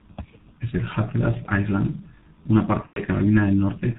Es el Hatteras Island, una parte de Carolina del Norte